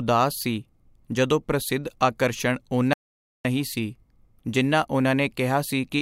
ਉਦਾਸ ਸੀ ਜਦੋਂ ਪ੍ਰਸਿੱਧ ਆਕਰਸ਼ਣ ਓਨਾ ਨਹੀਂ ਸੀ ਜਿੰਨਾ ਉਨ੍ਹਾਂ ਨੇ ਕਿਹਾ ਸੀ ਕਿ